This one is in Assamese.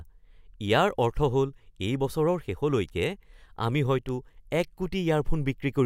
ইয়াৰ অৰ্থ হল এই বছৰৰ শেষলৈকে আমি হয়তো এক কোটি ইয়াৰফোন বিক্ৰী